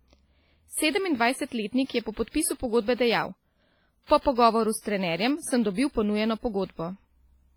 Sedemindvajsetletnik je po podpisu pogodbe dejal: 'Po pogovoru s trenerjem sem dobil ponujeno pogodbo.